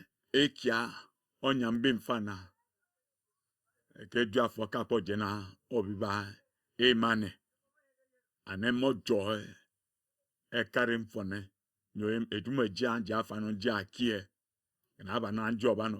ejia onyam mbi mfana ke edu afor akapor jena obiba. eyim anne emojoer ekare mfone nyor eyim edume ejia njia fanor njia akiye nabanor nji eba nor